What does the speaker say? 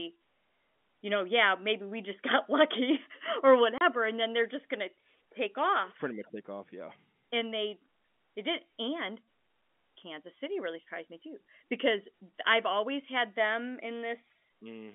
you know, yeah, maybe we just got lucky or whatever. And then they're just going to take off. Pretty much take off. Yeah. And they, they did. And Kansas City really surprised me too, because I've always had them in this, mm-hmm.